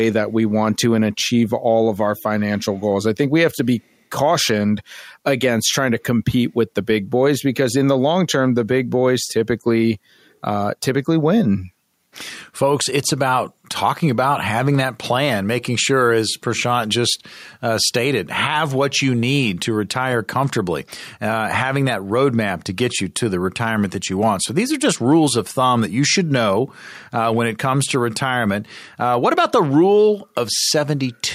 that we want to and achieve all of our financial goals. I think we have to be cautioned against trying to compete with the big boys because in the long term, the big boys typically uh, typically win. Folks, it's about talking about having that plan, making sure, as Prashant just uh, stated, have what you need to retire comfortably, uh, having that roadmap to get you to the retirement that you want. So these are just rules of thumb that you should know uh, when it comes to retirement. Uh, what about the rule of 72?